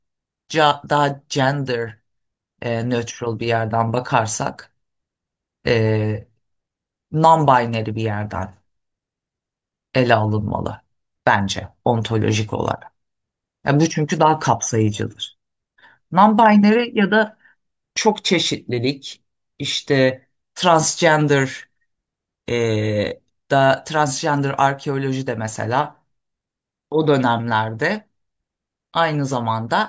ca- daha gender e, neutral bir yerden bakarsak e, non-binary bir yerden ele alınmalı bence ontolojik olarak. Yani bu çünkü daha kapsayıcıdır. Non-binary ya da çok çeşitlilik işte transgender e, da transgender arkeoloji de mesela o dönemlerde aynı zamanda